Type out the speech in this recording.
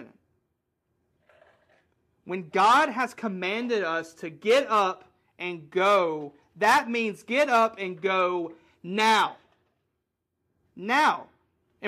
minute when God has commanded us to get up and go. That means get up and go now. Now.